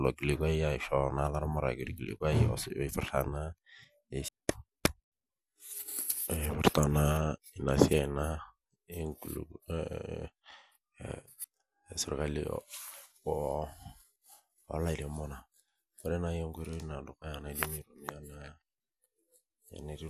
kilikuai aishoo naa ilaramatak erikito orkilikuai oipirta naa ina siai esirkali oolairemok ore naaji enkoitoi edukuya naidimi aitumiya naa enetiu